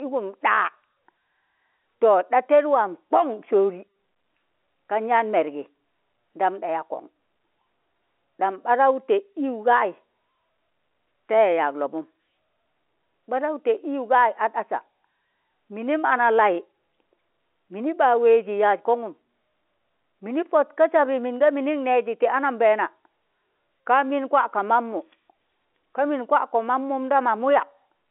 ịgụm ɗaa. To ɗa tẹd waa mkọn sọọrị, kan yaan mẹrgị ndam ɗa yaa kọn, ɗam badawụ tẹd ịwụ gaị tẹị yaag lọbụm, ɓadaụ tẹẹd ịwụ gaị a ɗasa mịnịm analaị mịnị ɓa wẹẹjị yaag kọngụm mịnị pọt ka sabị minga mịnịn nẹẹjị tị anambẹẹna, ka mịn kwa ka mammụ ka mịn kwakọ mammụm da mamụ yaa?.